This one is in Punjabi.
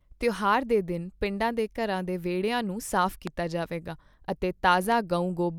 ਤਿਉਹਾਰ ਦੇ ਦਿਨ, ਪਿੰਡਾਂ ਦੇ ਘਰਾਂ ਦੇ ਵਿਹੜਿਆਂ ਨੂੰ ਸਾਫ਼ ਕੀਤਾ ਜਾਵੇਗਾ ਅਤੇ ਤਾਜ਼ਾ ਗਊ ਗੋਬਰ